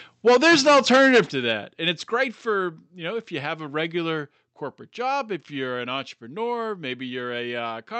Well, there's an alternative to that. And it's great for, you know, if you have a regular corporate job, if you're an entrepreneur, maybe you're a uh,